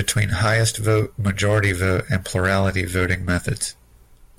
between highest vote, majority vote and plurality voting methods.